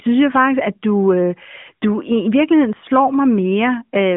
så synes jeg faktisk, at du, øh, du i virkeligheden slår mig mere øh,